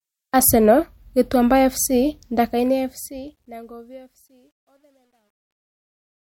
Asenoo, Kituamba Fc, Ndakaine Fc na Nguviu Fc oothe mendaga kũmũgura